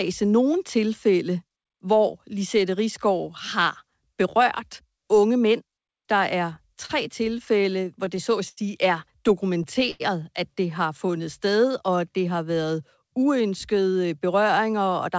nogle tilfælde, hvor Lisette Rigsgaard har berørt unge mænd. Der er tre tilfælde, hvor det så at sige er dokumenteret, at det har fundet sted, og at det har været uønskede berøringer, og der